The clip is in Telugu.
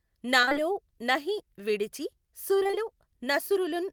నాలో నహి విడిచి సురలు నసురులుఁ